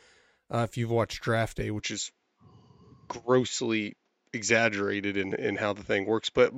uh, if you've watched Draft Day, which is grossly exaggerated in, in how the thing works, but